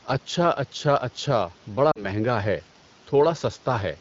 اچھا اچھا اچھا بڑا مہنگا ہے… تھوڑا سَستا ہے۔